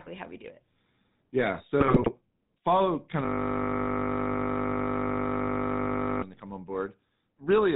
yeah. how we do it. Yeah. So follow kind when they come on board. Really,